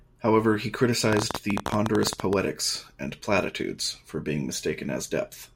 However, he criticized the "ponderous poetics...and platitudes" for being mistaken as depth.